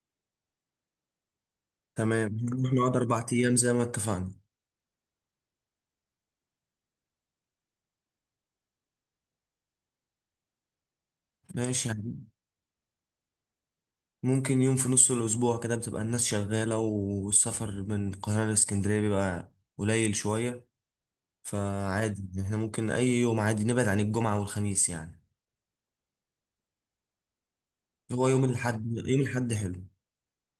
تمام نروح نقعد اربع ايام زي ما اتفقنا ماشي ممكن يوم في نص الأسبوع كده بتبقى الناس شغالة والسفر من القاهرة لإسكندرية بيبقى قليل شوية فعادي احنا ممكن أي يوم عادي نبعد عن الجمعة والخميس يعني هو يوم الأحد يوم الأحد حلو